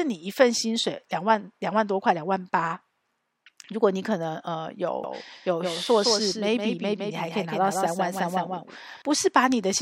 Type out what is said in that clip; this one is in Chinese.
你一份薪水两万两万多块，两万八。如果你可能呃有有硕士，maybe maybe 你还可以拿到三万三万五，不是把你的薪